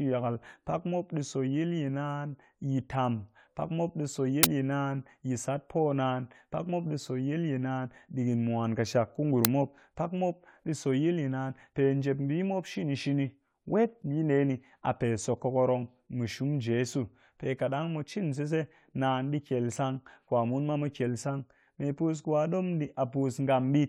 shi-yakal pak mop ɗi so yil naan yi tam, pak mop ɗi so yil naan yi sat poo naan, pak mop ɗii so yil naan ɗigin mwan ku ngurum mop, pak mop ɗi soyil naan pe njep mbii mop shini shini wet mbii ndee ni a pe so kokorong mu shum jeso pe kat ɗang mu cin sise naan ɗi kyel sang kwa mun ma mu kyel sang. Me puus ku ɗom ɗii a puus ngam ɓit,